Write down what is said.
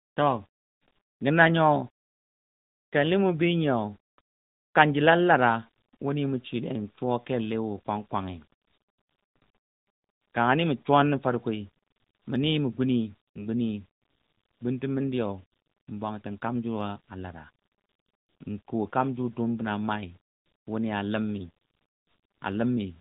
To gə nanyo kel ni mʊ bɨɨ nyiyau kanjila lara wuni mə swile ya suwa kel le wo kwang kwangi mi mə gunu mə guni guntəmɔ mə gʊni bwantən kaam ju a lara N ko kam ju dʊʊm bəna mai wuni a ləm mi